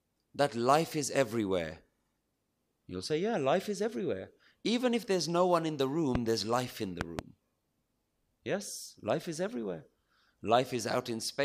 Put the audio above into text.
that life is everywhere? You'll say, yeah, life is everywhere. Even if there's no one in the room, there's life in the room. Yes, life is everywhere. Life is out in